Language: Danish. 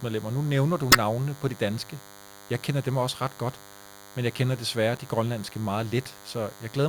Nu nævner du navnene på de danske. Jeg kender dem også ret godt, men jeg kender desværre de grønlandske meget lidt, så jeg glæder